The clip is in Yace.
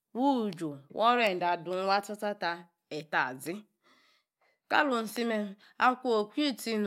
wuju worende adung wa cha cha ta etazi kalung isime akung oku yiitsi